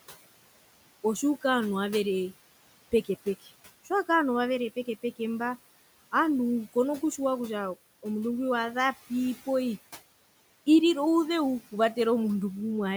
otjiukaa novavere peke peke tjiwakaa novavere peke peke mba aandu kona kutjiwa kutja omundu ngwi wazapi pooye irira ouzeu okuvatera omundu ngumuhahingire